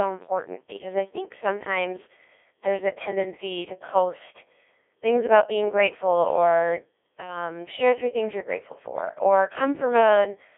important because I think sometimes there's a tendency to post things about being grateful or um, share three things you're grateful for or come from an